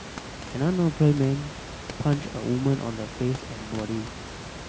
an unemployed man punched a woman on the face and body